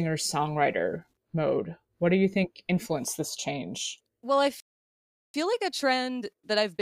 songwriter mode. What do you think influenced this change? Well, I feel like a trend that I've